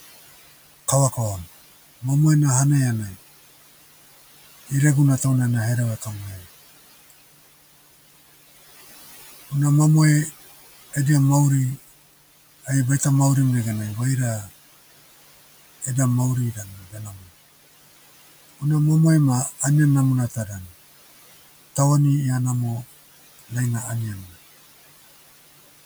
kava kavam. Mamoe na hanai hanai, ireguna tauna na hereva ekamonaiam. Una mamoe, edia mauri, ai baita maurim neganai vaira, eda mauri dan benamom. Una mamoe ma anian namona ta dan. Tauani ihanamo, laina anian na.